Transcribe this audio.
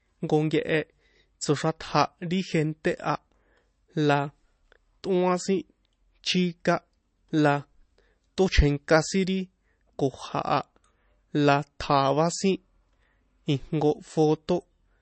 jnko nkehe tsoxrátja ri gente a la tꞌóan sin chika la tóchjenka sin ri ko̱ja̱ a la tja̱vá sin ijnko foto